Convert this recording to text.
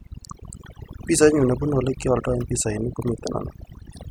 Pisainyu nebunu olegioldoen pisainik komito ano